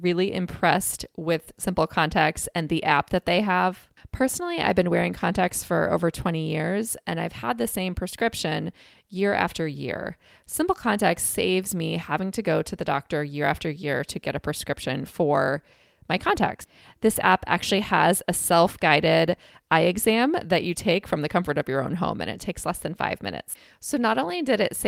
really impressed with Simple Contacts and the app that they have. Personally, I've been wearing contacts for over 20 years, and I've had the same prescription year after year. Simple Contacts saves me having to go to the doctor year after year to get a prescription for my contacts. This app actually has a self guided eye exam that you take from the comfort of your own home, and it takes less than five minutes. So, not only did it